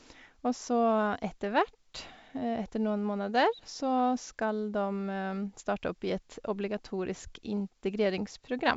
Og så etter hvert, etter noen måneder, så skal dem starte opp i et obligatorisk integreringsprogram.